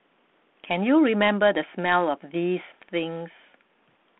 can you remember the smell of these things